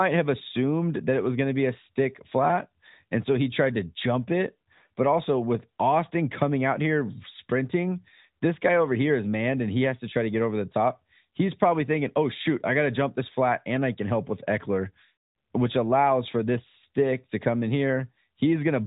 might have assumed that it was going to be a stick flat, and so he tried to jump it. But also with Austin coming out here sprinting, this guy over here is manned and he has to try to get over the top he's probably thinking, oh, shoot, I got to jump this flat and I can help with Ekeler, which allows for this stick to come in here. He's going to